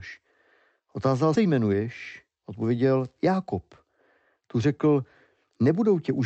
Otázal se jmenuješ? Odpověděl Jákob. Tu řekl, nebudou tě už